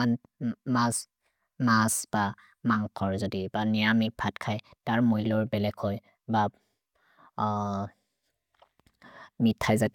वन् मस् ब मन्ग्खोर् जति ब नेअमि भत् खै तर् मुइलोर् बेलेखोइ ब मिथ जतिउ